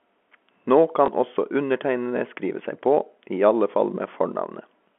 Nå kan også undertegnede skrive seg på - i alle fall med fornavnet.